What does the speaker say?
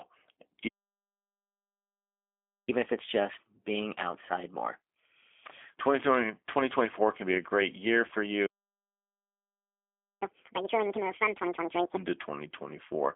even if it's just being outside more. 2020, 2024 can be a great year for you, but you truly need to move from 2023 into 2024.